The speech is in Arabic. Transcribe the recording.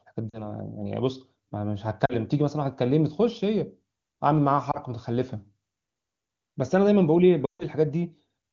الحاجات دي انا يعني بص ما مش هتكلم تيجي مثلا واحد تكلمني تخش هي اعمل معاها حركه متخلفه بس انا دايما بقول ايه بقول الحاجات دي